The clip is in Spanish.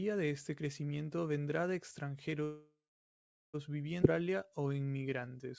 de ese crecimiento vendrá de extranjeros viviendo Austria o inmigrantes.